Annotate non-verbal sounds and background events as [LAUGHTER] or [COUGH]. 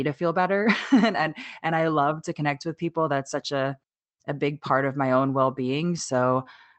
to feel better. [LAUGHS] and, and and I love to connect with people. That's such a a big part of my own well-being. So